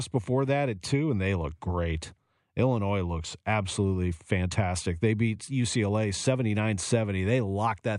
before that at two, and they look great. Illinois looks absolutely fantastic. They beat UCLA 79 70. They locked that